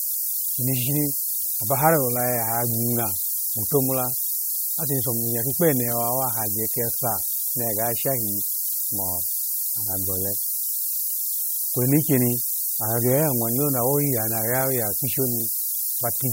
eno shi shi kwe ola yayaha ingulo, kwutomola ase ni sonya kikpo ene me wa shahayi mo aha gole, kweno ikyeni aya gegoya mwa nyi loni owoya naya ki shoni ba tiga